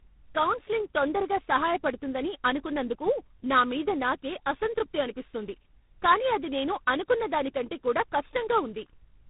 Counselling తొందరగా సహాయపడుతుందని అనుకున్నందుకు నా మీద నాకే అసంతృప్తి అనిపిస్తుంది, కానీ అది నేను అనుకున్న దాని కంటే కూడా కష్టంగా ఉంది.